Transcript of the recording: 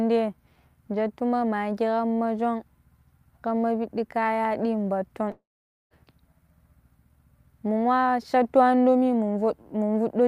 di yhe jettu ma maggi kamma shọn kamma pidi kaya hadin baton mu wa shattu andommi mun fuɗ mu fuɗɗo